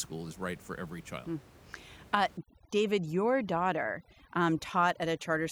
school is right for every child. Mm. Uh, David, your daughter um, taught at a charter